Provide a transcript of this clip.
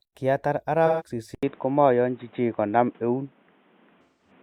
Kiatar araweg sisit komooyonji chi konaman eun.